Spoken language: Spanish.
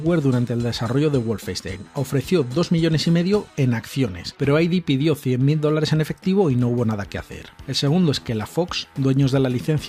Software durante el desarrollo de Wolfenstein. Ofreció 2 millones y medio en acciones, pero ID pidió 100 mil dólares en efectivo y no hubo nada que hacer. El segundo es que la Fox, dueños de la licencia